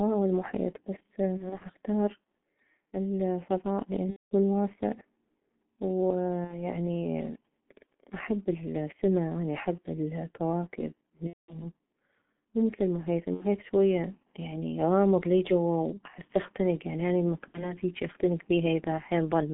والمحيط بس راح اختار الفضاء لان يكون واسع ويكون يعني احب السما اني احب الكواكب النجوم مو مثل المحيط المحيط شوية غامض ليجوه واحس اختنك يعني اني المكانات هيجي اختنك بيها اذا حيل ظلمة